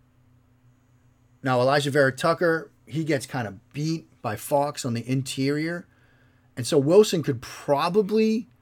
Now, Alijah Vera-Tucker, he gets kind of beat by Fox on the interior. And so Wilson could probably